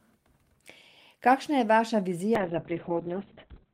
Kakšna je vaša vizija za prihodnost?